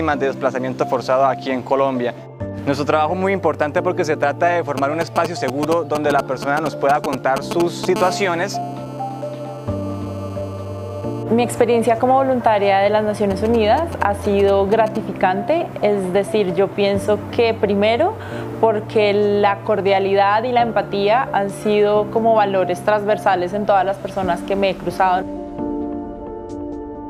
de desplazamiento forzado aquí en Colombia. Nuestro trabajo es muy importante porque se trata de formar un espacio seguro donde la persona nos pueda contar sus situaciones. Mi experiencia como voluntaria de las Naciones Unidas ha sido gratificante, es decir, yo pienso que primero porque la cordialidad y la empatía han sido como valores transversales en todas las personas que me he cruzado.